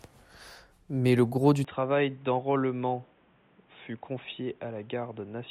Mais le gros du travail d’enrôlement fut confié à la Garde